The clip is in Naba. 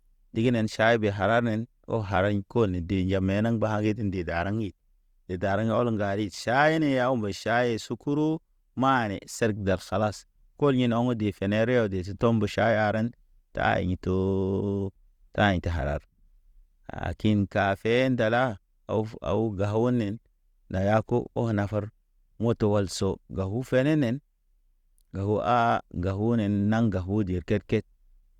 Ɗiginen ʃaibe haranen o haraɲ ko ne de ndjamena ɓa ged daraŋ ye. De daraŋ ol ŋgarid ʃaine yaw mbe ʃai sukuru, mane serg dal kalas. Kol inɔŋ de fenerew de te tɔmbe ʃai aren. Taɲ too, taɲ te harab. Lakin kafe ndala, awfu aw gawnen, nayako o nafar. Moto wal so gawu fenenen. Gawu a gawunen naŋga wu di er ket- ket.